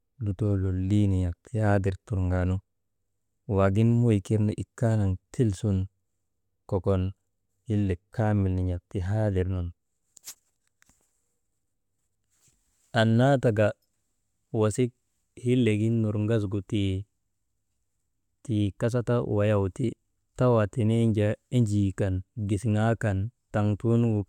lutoo lolii nin̰ak ti haadir turŋaanu, waagin hez kir nu ikaanak kokon tilsun hillek kaamil nin̰ak ti haadir nun, annaa taka wasik hillegin nurŋasgu tii «hesitation» kasa ta wayaw ti, tawaa teneen jaa enjii kan, gisiŋaa kan taŋtuunugu